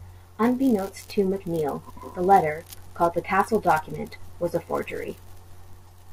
Unbeknownst to MacNeill, the letter-called the Castle Document-was a forgery.